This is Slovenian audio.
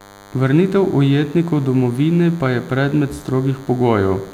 Vrnitev ujetnikov domovine pa je predmet strogih pogojev.